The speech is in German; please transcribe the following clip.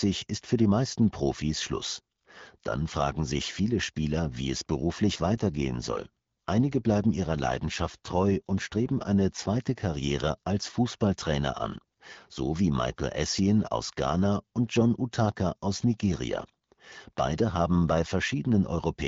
ist für die meisten Profis Schluss. Dann fragen sich viele Spieler, wie es beruflich weitergehen soll. Einige bleiben ihrer Leidenschaft treu und streben eine zweite Karriere als Fußballtrainer an. So wie Michael Essien aus Ghana und John Utaka aus Nigeria. Beide haben bei verschiedenen europäischen